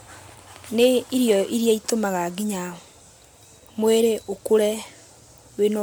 nĩ irio irĩa itũmaga mwĩrĩ ũkũre wĩna